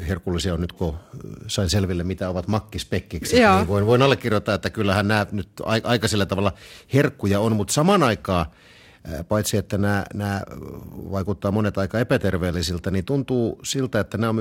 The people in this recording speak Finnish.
herkullisia on nyt, kun sain selville, mitä ovat makkispekkiksi. Niin voin, voin allekirjoittaa, että kyllähän nämä nyt aika sillä tavalla herkkuja on, mutta saman aikaan paitsi että nämä, nämä vaikuttaa monet aika epäterveellisiltä, niin tuntuu siltä, että nämä on